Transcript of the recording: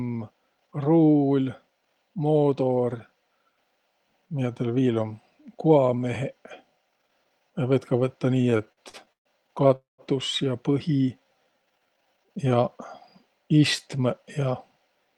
ruul, moodor, miä täl viil um? Kuameheq, ja võit ka võttaq nii, et katus ja põhi jaq istmõq ja,